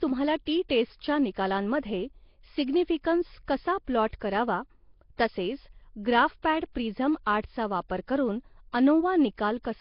तुम्हाला टी टेस्टच्या निकालांमध्ये सिग्निफ़िकन्स कसा प्लॉट करावा तसेच ग्राफपॅड प्रिझम आठचा वापर करून अनोवा निकाल कसा